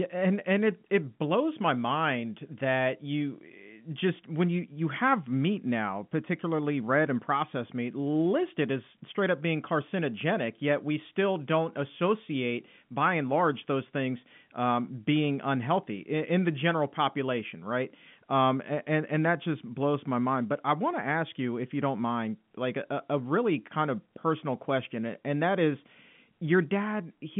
and and it it blows my mind that you just when you you have meat now, particularly red and processed meat, listed as straight up being carcinogenic, yet we still don't associate, by and large, those things um, being unhealthy in, in, the general population, right? Um, and and that just blows my mind. But I want to ask you, if you don't mind, like a, a really kind of personal question, and that is your dad, he